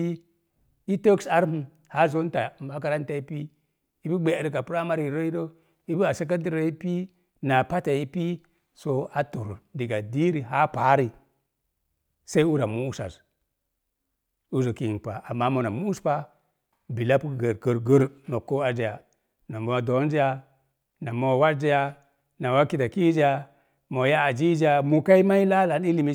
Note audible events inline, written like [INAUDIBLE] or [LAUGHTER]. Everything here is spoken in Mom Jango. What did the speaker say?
i təgs ar m, haa [UNINTELLIGIBLE] makarantai pii, i pu gbe'rək a primary rəi rə ipu a secondary rəi pii, naa pat pii. soo a tor diga diiri haa paari. sai ura mu'usaz, uzə kinkpa, amaa mona mu'us pa, bila pu gərgər nok koo ajeya, na moo doonz yaa, na moo waz yaa, na waa kitakiiz yaa, na ya'aziiz yaa mukai ma i laalan